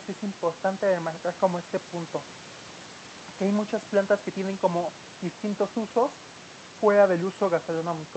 sí es importante remarcar como este punto que hay muchas plantas que tienen como distintos usos fuera del uso gastronómico.